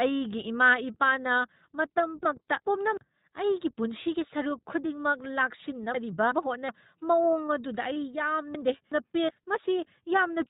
ꯑꯩꯒꯤ ꯏꯃꯥ ꯏꯄꯥꯅ ꯃꯇꯝ ꯄꯨꯝꯅꯃꯛꯇ ꯑꯩꯒꯤ ꯄꯨꯟꯁꯤꯒꯤ ꯁꯔꯨꯛ ꯈꯨꯗꯤꯡꯃꯛ ꯂꯥꯛꯁꯤꯟꯅꯕ ꯍꯣꯠꯅꯔꯤꯕ ꯃꯑꯣꯡ ꯑꯗꯨꯗ ꯑꯩ ꯌꯥꯝꯅ ꯄꯦꯟꯗꯦ꯫ ꯃꯁꯤ ꯌꯥꯝꯅ